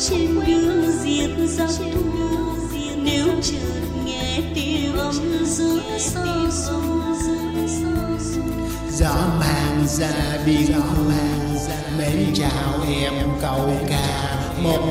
giữa xa xôi Gió mang ra biên khu Mến chào em